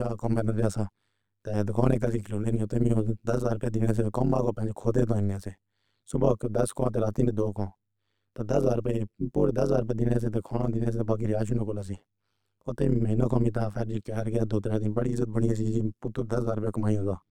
کمانے جیسی دکان ایک سیکھ لینے اُتّیمی دس ہزار روپے دینے سے کم کھوتے تو ایسے صبح دس کو راتی دو کو۔ تو دس ہزار روپے پورے دس ہزار روپے دینے سے کھونا دینے سے باقی کل سی اُتّیمہینا کمیتا فریبی کاغذ دو تین بڑی تعداد میں پُتر دس ہزار روپے کمائے ہوں گے